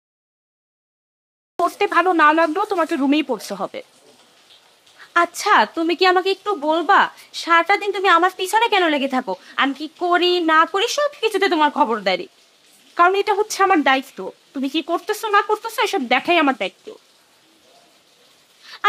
পড়তে ভালো না লাগলেও তোমাকে রুমেই পড়তে হবে আচ্ছা তুমি কি আমাকে একটু বলবা সারাটা দিন তুমি আমার পিছনে কেন লেগে থাকো আমি কি করি না করি সব কিছুতে তোমার খবর দেয় কারণ এটা হচ্ছে আমার দায়িত্ব তুমি কি করতেছো না করতেছো এসব দেখাই আমার দায়িত্ব